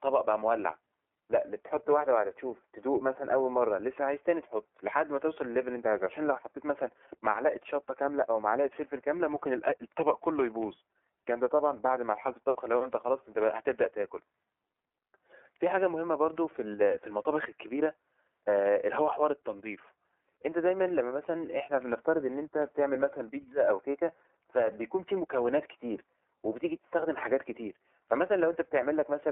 بقى مولع لا اللي تحط واحده واحده تشوف تدوق مثلا اول مره لسه عايز تاني تحط لحد ما توصل للليفل اللي انت عايزه عشان لو حطيت مثلا معلقه شطه كامله او معلقه فلفل كامله ممكن الأ- الطبق كله يبوظ الكلام ده طبعا بعد ما حاله الطبخ لو انت خلاص انت بقى هتبدا تاكل في حاجه مهمه برضو في ال- في المطابخ الكبيره آه، اللي هو حوار التنظيف انت دايما لما مثلا احنا بنفترض ان انت بتعمل مثلا بيتزا او كيكه فبيكون في مكونات كتير وبتيجي تستخدم حاجات كتير فمثلا لو انت بتعمل لك مثلا